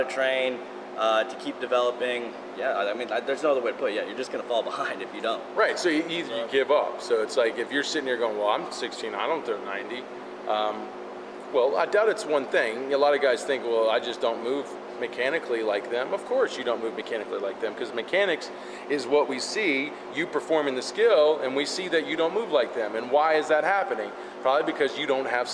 train uh, to keep developing. Yeah, I mean, I, there's no other way to put it. Yeah, you're just going to fall behind if you don't. Right. So you, either you give up. So it's like if you're sitting here going, well, I'm 16, I don't throw 90. Um, well, I doubt it's one thing. A lot of guys think, well, I just don't move mechanically like them. Of course, you don't move mechanically like them because mechanics is what we see you performing the skill, and we see that you don't move like them. And why is that happening? Probably because you don't have